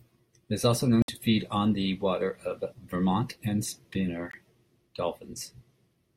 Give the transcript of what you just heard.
It is also known to feed on the waste and vomit of spinner dolphins.